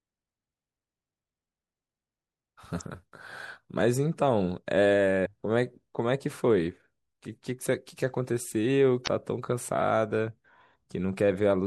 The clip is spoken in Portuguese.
mas então, é, como é, como é que foi? O que, que, que, cê- que que aconteceu? Que tá tão cansada, que não quer ver a luz